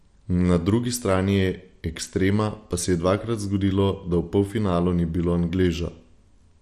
Na drugi strani ekstrema pa se je dvakrat zgodilo, da v polfinalu ni bilo Angleža.